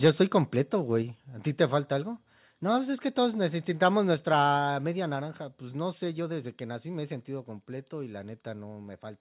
yo estoy completo, güey. ¿A ti te falta algo? No, pues es que todos necesitamos nuestra media naranja. Pues no sé, yo desde que nací me he sentido completo y la neta no me falta